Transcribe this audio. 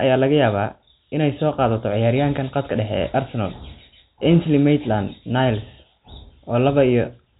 ayaa laga yaabaa inay soo qaadato ciyaaryahanka khadka dhexe ee Arsenal Ainsley Maitland-Niles, oo laba iyo